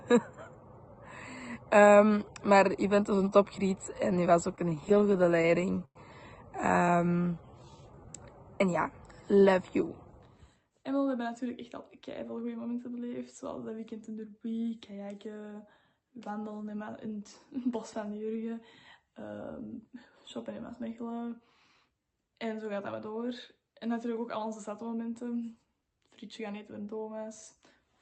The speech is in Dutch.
um, ehm, maar je bent dus een topgriet. En je was ook een heel goede leiding. Ehm, en ja, love you. En we hebben natuurlijk echt al veel goede momenten beleefd. Zoals dat weekend in Derby, kajakken, wandelen in het bos van Jurgen, ehm, shoppen in Maasmechelen. En zo gaat dat maar door. En natuurlijk ook al onze momenten, Frietje gaan eten met Thomas,